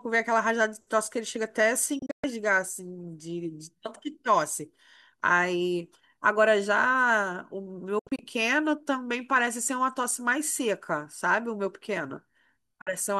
vem aquela rajada de tosse que ele chega até a se engasgar, assim, de, de tanto que tosse. Aí, agora já o meu pequeno também parece ser uma tosse mais seca, sabe? O meu pequeno. Parece ser uma